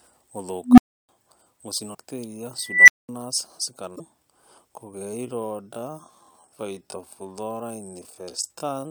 Gũthũka, gũcinwo bakteria(pseudomonas scalancearum),kũgĩa ironda(phytophthorainfestans)